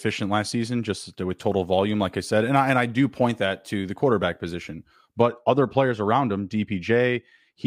efficient last season, just with total volume, like I said, and I and I do point that to the quarterback position. But other players around him, DPJ, he